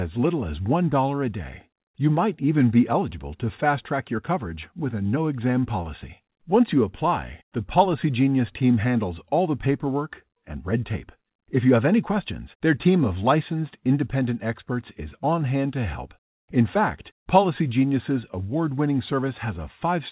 as little as $1 a day. You might even be eligible to fast track your coverage with a no exam policy. Once you apply, the Policy Genius team handles all the paperwork and red tape. If you have any questions, their team of licensed independent experts is on hand to help. In fact, Policy Genius's award-winning service has a 5-star